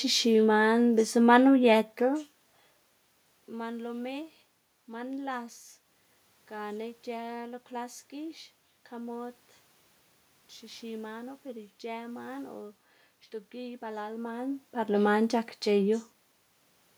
c̲h̲ixi man biꞌlsa man uyëtla, man lo me, man las gana ic̲h̲ë lo klas gix, xka mod xixi manu per ic̲h̲ë man o xdoꞌpgiy balal man par lëꞌ man c̲h̲ak c̲h̲eyu.